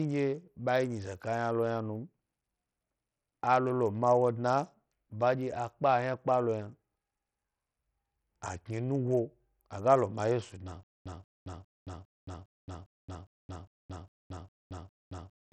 dye ba yi nyize kayna lo yna num. a lo lo ma wo ɗna bandye a pka a ynapka lo yna, a kninu go, a ga lo ma yesu